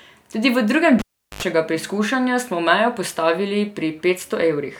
Tudi v drugem našega preizkušanja smo mejo postavili pri petsto evrih.